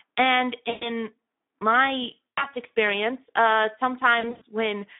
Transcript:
And in my past experience, uh, sometimes when